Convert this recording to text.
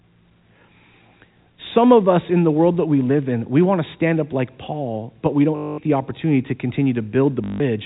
Some of us in the world that we live in, we want to stand up like Paul, but we don't the opportunity to continue to build the bridge,